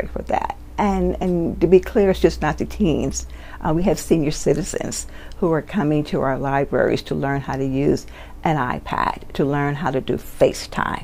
for that. And, and to be clear, it's just not the teens. Uh, we have senior citizens who are coming to our libraries to learn how to use an iPad, to learn how to do FaceTime,